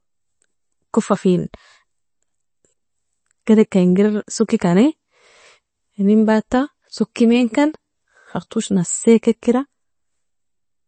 kofafen kedika inger sokikani inenbata sokimainkan khartosh nasekikera